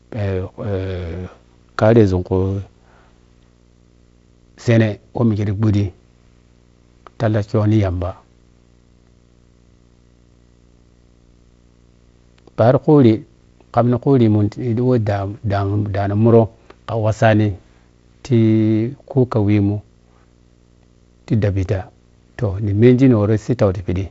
kareʒum khu seneh ko mikhe te gbudi talla kyohoni yamba. Paro khuri, kham ni khurinma tipidi weh danu edani muro kha woh sani ti kuka wemu ti dabita toh- ni menji ni wor sittau tipichi